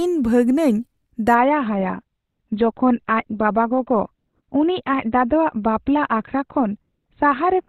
ᱤᱧ ᱵᱷᱟᱹᱜᱱᱟᱹᱧ ᱫᱟᱭᱟ ᱟᱭᱟ ᱡᱚᱠᱷᱚᱱ ᱟᱡ ᱵᱟᱵᱟᱼᱜᱳᱜᱳ ᱩᱱᱤ ᱟᱡ ᱫᱟᱫᱟᱣᱟᱜ ᱵᱟᱯᱞᱟ ᱟᱠᱷᱲᱟ ᱠᱷᱚᱱ ᱥᱟᱦᱟ ᱨᱮᱠᱚ